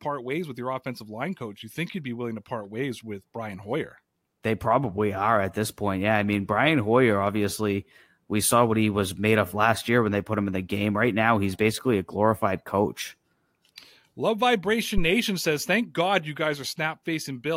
part ways with your offensive line coach, you think you'd be willing to part ways with Brian Hoyer. They probably are at this point. Yeah. I mean, Brian Hoyer, obviously, we saw what he was made of last year when they put him in the game. Right now, he's basically a glorified coach. Love Vibration Nation says, "Thank God you guys are snap facing Bill.